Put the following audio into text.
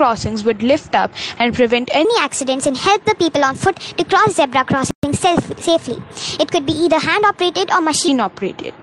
crossings would lift up and prevent any accidents and help the people on foot to cross zebra crossings safely. It could be either hand operated or machine operated.